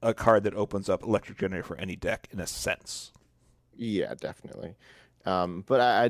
a card that opens up Electric Generator for any deck, in a sense. Yeah, definitely. Um, but I, would